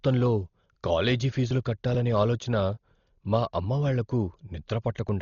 మొత్తంలో కాలేజీ ఫీజులు కట్టాలనే ఆలోచన మా అమ్మావాళ్ళకు నిద్రపట్టకుండా